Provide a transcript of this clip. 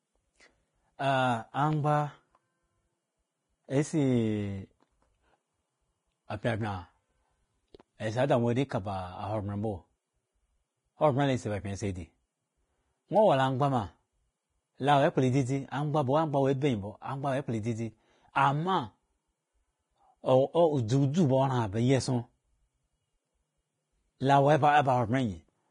Angba asi apyapya asi ada ŋwo arekaba ahogbren mbo hogbren la si opyapyan la si adi ŋwo wo la angba ma lo awo ekpla dzidzi angba bawe angba wo abi angyi mbo angba wo ekpla dzidzi ama dzudzu ba oran ba iyieson lo awo eba ahiogbren angyi,